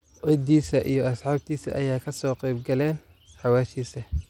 Cidisa iyo asxabtisa aya kasoqebkaleen xawashisa.